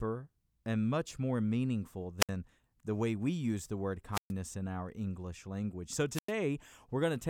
and much more meaningful than the way we use the word kindness in our English language. So today, we're going to